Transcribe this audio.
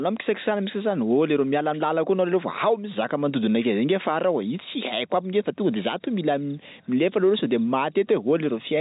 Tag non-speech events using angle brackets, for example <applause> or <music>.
anao mikisakisana mikisakisana oh leroa miala am'làlako eo anao leroa fa ao misy zaka mandodona akay <noise> zay nge afara ao e, io tsy haiko aby nge fa tonga de za to mila m- milefa leroa sao de maty eto e. Oh leroa